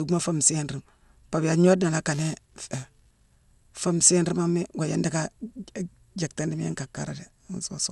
suuckma fuu nsiirima. Pabia an gnoodena léé akanii féé. Fuu nsiirima, miine ngoo yindi ka-n-jicktini miine ka kaaré déé ghune nféé